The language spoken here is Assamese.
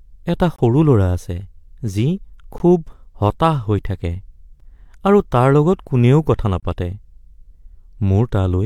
এটা সৰু ল'ৰা আছে যি খুব হতাশ হৈ থাকে আৰু তাৰ লগত কোনেও কথা নাপাতে। মোৰ তালৈ